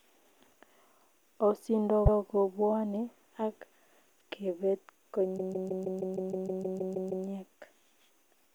Osindoo kobwanee ak kebeet konyeek